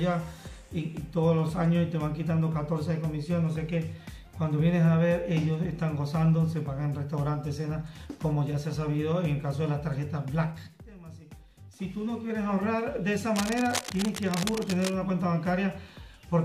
allá, y, todos los años te van quitando 14 de comisión, no sé qué. Cuando vienes a ver, ellos están gozando, se pagan restaurantes, cenas, como ya se ha sabido en el caso de las tarjetas Black. Si tú no quieres ahorrar de esa manera, tienes que a tener una cuenta bancaria porque